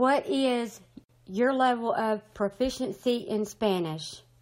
What is your level of proficiency in Spanish?